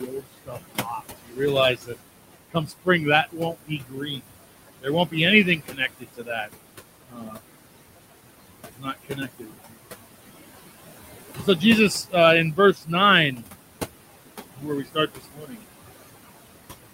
old stuff off, you realize that come spring, that won't be green. There won't be anything connected to that. Uh, if it's not connected, it won't be green. And so, Jesus, uh, in verse 9, is where we start this morning.